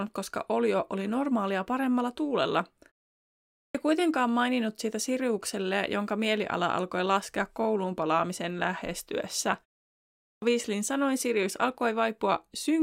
koska Olio oli normaalia paremmalla tuulella. Harry kuitenkaan maininnut siitä Siriukselle, jonka mieliala alkoi laskea kouluun palaamisen lähestyessä – Viislin sanoin Sirius alkoi vaipua